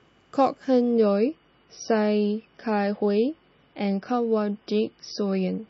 Kok Heng Leun Sia Kah Hui and Kanwaljit Soin